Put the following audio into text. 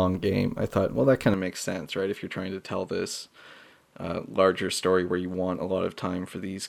game, I thought, well, that kind of makes sense, right? If you're trying to tell this uh, larger story where you want a lot of time for these